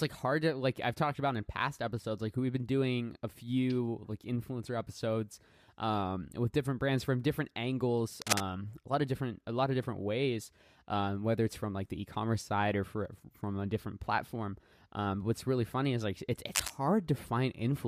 like hard to like i've talked about in past episodes like we've been doing a few like influencer episodes um, with different brands from different angles um, a lot of different a lot of different ways um, whether it's from like the e-commerce side or for, from a different platform um, what's really funny is like it's, it's hard to find